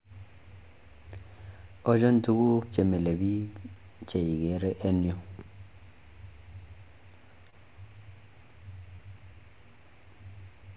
Ochon tuguk chemile biik cheikere en yu?